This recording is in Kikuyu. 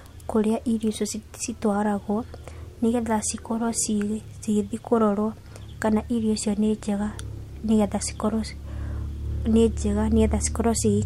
kũrĩa irio icio citwaragwo nĩgetha cikorwo cigĩthiĩ kũrorwo kana hihi irio icio nĩnjega nĩgetha cikoro nĩnjega nĩgetha